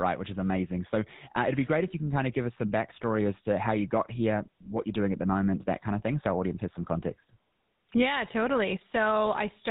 right, which is amazing. So uh, it'd be great if you can kind of give us some backstory as to how you got here, what you're doing at the moment, that kind of thing, so our audience has some context. Yeah, totally. So I